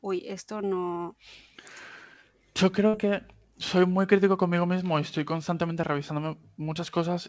uy, esto no... Yo creo que soy muy crítico conmigo mismo y estoy constantemente revisándome muchas cosas